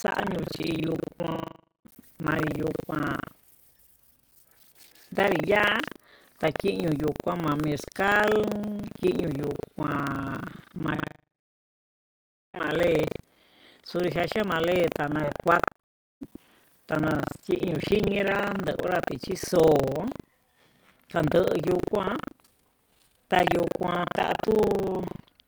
taxañio chiyuu manriyuu kuan ndarí ya'á, takiño yukuu koma mezcal kiyuu nuu kuan male xhonicha male koni kuato taña xhiñenrá, andondari xhixo'o kando yo'o kuan kayo kuan tatuu